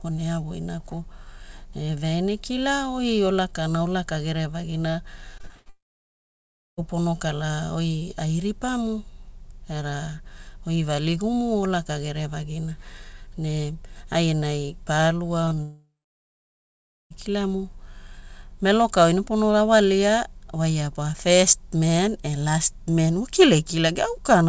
ne eavuinakuo. Ia eveaina ekilao, oi olakana olaka gerevagina pono kala oi ai ripamu era oi valigumu olaka gerevagina. Ne ai enai pa aluao ne vakilamu, melo ka oina pono rawalia waia wa first man e last man. Wakila ekilagiao, au kaana